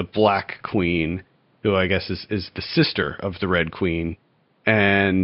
Black Queen, who I guess is is the sister of the Red Queen, and